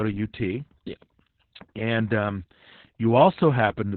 to UT. Yeah. And um, you also happen to